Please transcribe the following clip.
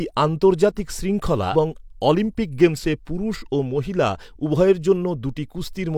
আন্তর্জাতিক শৃঙ্খলা এবং অলিম্পিক গেমসে পুরুষ ও মহিলা উভয়ের জন্য দুটি কুস্তির